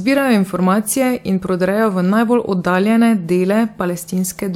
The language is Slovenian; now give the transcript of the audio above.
Zbirajo informacije in prodrejo v najbolj oddaljene dele palestinske